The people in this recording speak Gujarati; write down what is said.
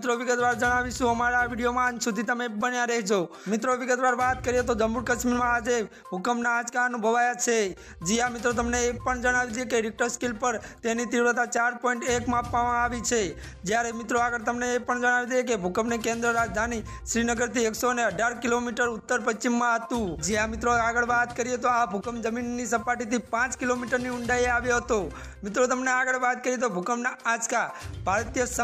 મિત્રો વિગતવાર જણાવીશું અમારા આ વિડીયોમાં આજ સુધી તમે બન્યા રહેજો મિત્રો વિગતવાર વાત કરીએ તો જમ્મુ કાશ્મીરમાં આજે ભૂકંપના આંચકા અનુભવાયા છે જીયા મિત્રો તમને એ પણ જણાવી દઈએ કે રિક્ટર સ્કિલ પર તેની તીવ્રતા ચાર પોઈન્ટ એક માપવામાં આવી છે જ્યારે મિત્રો આગળ તમને એ પણ જણાવી દઈએ કે ભૂકંપની કેન્દ્ર રાજધાની શ્રીનગરથી એકસો ને અઢાર કિલોમીટર ઉત્તર પશ્ચિમમાં હતું જી મિત્રો આગળ વાત કરીએ તો આ ભૂકંપ જમીનની સપાટીથી પાંચ કિલોમીટરની ઊંડાઈએ આવ્યો હતો મિત્રો તમને આગળ વાત કરીએ તો ભૂકંપના આંચકા ભારતીય